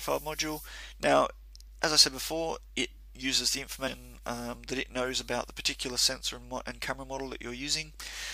profile module. Now, as I said before, it uses the information um, that it knows about the particular sensor and, and camera model that you're using,